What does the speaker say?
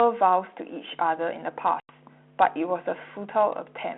vows to each other in the past but it was a futile attempt